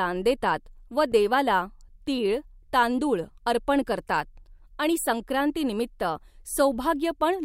दान देतात व देवाला तीळ, तांदूळ अर्पण करतात आणि संक्रातीनिमित्त सौभाग्यपण